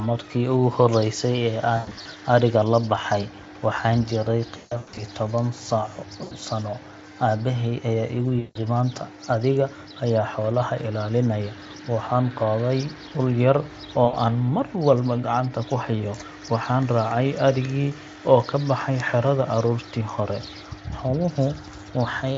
markii ugu horreysay ee aan adhiga la baxay. Waxaan jiray qiyaastii toban sano, aabbahay ayaa igu yiri maanta adiga ayaa xoolaha ilaalinaya. Waxaan qaaday ul yar oo aan mar walba gacanta ku hayo, waxaan raacay adhigii oo ka baxay xerada aroortii hore. Xooluhu waxay